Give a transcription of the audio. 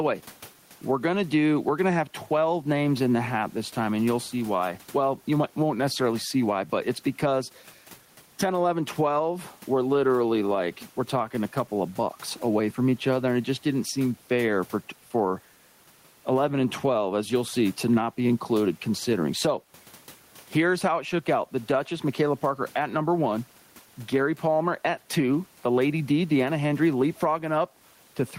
way, we're going to do we're going to have 12 names in the hat this time and you'll see why well you might, won't necessarily see why but it's because 10 11 12 we're literally like we're talking a couple of bucks away from each other and it just didn't seem fair for for 11 and 12 as you'll see to not be included considering so here's how it shook out the duchess michaela parker at number one gary palmer at two the lady d deanna hendry leapfrogging up to